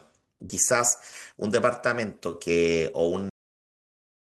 quizás un departamento que, o una